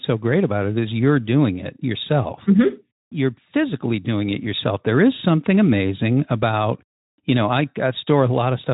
so great about it is you're doing it yourself. Mm-hmm. You're physically doing it yourself. There is something amazing about, you know, I, I, store a lot of stuff